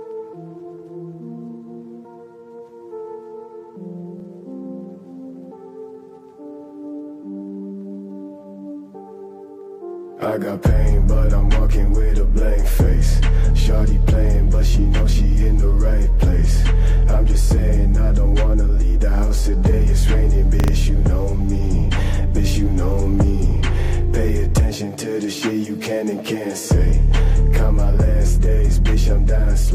got pain, but I'm walking with a blank face. Shawty playing, but she know she in the right place. I'm just saying, I don't wanna leave the house today, it's raining. attention to the shit you can and can't say. Count my last days, bitch, I'm dying